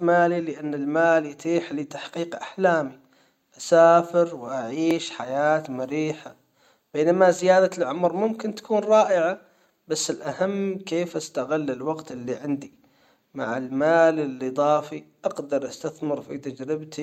مالي لان المال يتيح لي تحقيق احلامي اسافر واعيش حياة مريحة. بينما زيادة العمر ممكن تكون رائعة بس الاهم كيف استغل الوقت اللي عندي. مع المال اللاضافي اقدر استثمر في تجربتي